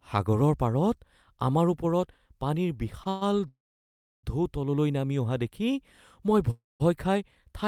সাগৰৰ পাৰত আমাৰ ওপৰত পানীৰ বিশাল ঢৌ তললৈ নামি অহা দেখি মই ভয় খাই